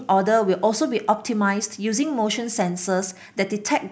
order will also be optimised using motion sensors that detect